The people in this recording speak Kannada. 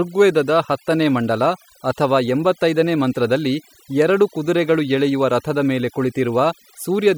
ಋಗ್ವೇದದ ಹತ್ತನೇ ಮಂಡಲ ಅಥವಾ ಎಂಬತ್ತೈದನೇ ಮಂತ್ರದಲ್ಲಿ, ಎರಡು ಕುದುರೆಗಳು ಎಳೆಯುವ ರಥದ ಮೇಲೆ ಕುಳಿತಿರುವ ಸೂರ್ಯ